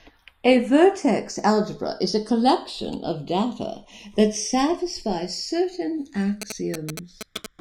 A vertex algebra is a collection of data that satisfy certain axioms.